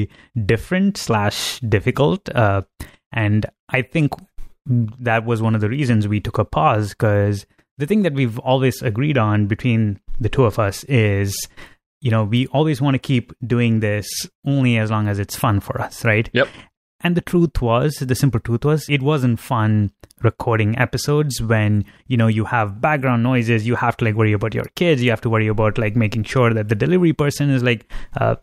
different slash difficult. Uh, and I think that was one of the reasons we took a pause because the thing that we've always agreed on between the two of us is you know we always want to keep doing this only as long as it's fun for us right yep and the truth was the simple truth was it wasn't fun recording episodes when you know you have background noises you have to like worry about your kids you have to worry about like making sure that the delivery person is like uh,